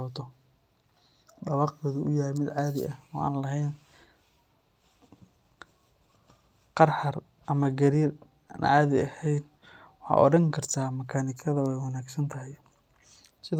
dhawaaqeeduna uu yahay mid caadi ah oo aan lahayn qarxar ama gariir aan caadi ahayn, waxaad odhan kartaa makaanikada waa wanaagsan tahay. Sidoo